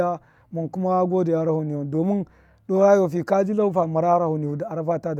mun kume gode gharahau niwan domun doo rayuwa faka ltahu fa mara gharahau nihu dṫ arafa ta